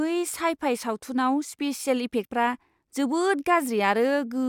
बै साइ फाइ सावथुनाव स्पेसियेल इफेक्ट्सआ जोबोद गाज्रि आरो